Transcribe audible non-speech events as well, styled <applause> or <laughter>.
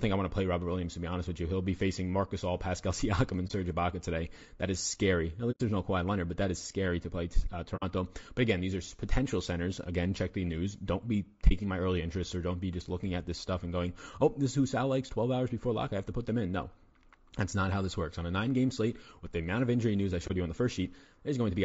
think I want to play Robert Williams to be honest with you. He'll be facing Marc Gasol, Pascal <laughs> Siakam, and Serge Ibaka today. That is scary. At least there's no Kawhi Leonard, but that is scary to play t- uh, Toronto. But again, these are potential centers. Again, check the news. Don't be taking my early interests or don't be just looking at this stuff and going, oh, this is who Sal likes. 12 hours before lock, I have to put them in. No, that's not how this works. On a nine game slate, with the amount of injury news I showed you on the first sheet, there's going to be